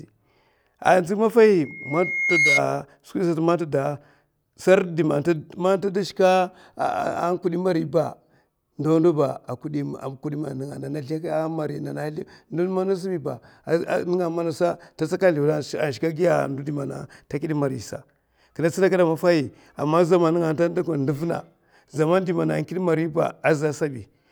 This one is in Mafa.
a ndzi maffay sartɗ man ta da shikè a kuèi mari ndawa ndawa ba a kuèi manana, nènga'a man ta tsaka a a zluwèè, a ndo di man shikè a mari sa kinè tsina kèèè maffahi? Aman zaman nènga kam n'duvna ama zaman